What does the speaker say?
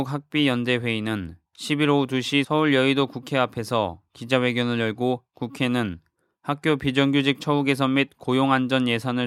학비 연대 회의는 1 1일 오후 2시 서울 여의도 국회 앞에서 기자회견을 열고 국회는 학교 비정규직 처우 개선 및 고용 안전 예산을